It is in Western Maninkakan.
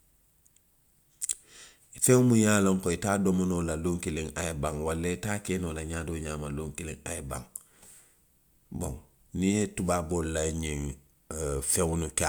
Feŋ muŋ ye a loŋ. Ko i te a domo noo la luw kiliŋ a ye baŋ. walla ite a ke noo la ňaa doo ňaama luŋ kiliŋ a ye baŋ. Boŋ niŋ i ye tubaaboolu la ňiŋ ooo feŋlu ke